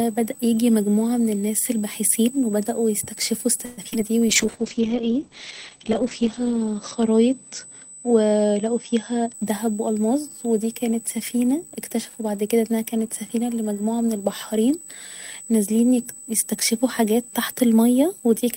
بدأ ييجي مجموعة من الناس الباحثين و بدأوا يستكشفوا السفينة دي و يشوفوا فيها ايه لقوا فيها خرايط و لقوا فيها دهب و الماظ و دي كانت سفينة اكتشفوا بعد كده انها كانت سفينة لمجموعة من البحارين نازلين يستكشفوا حاجات تحت المياه و دي